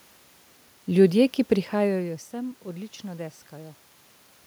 Ljudje, ki prihajajo sem, odlično deskajo.